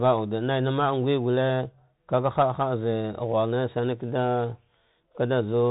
viah wude naina maah nggwai gulle kaka hada head